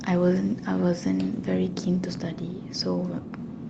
wasn't very keen to study so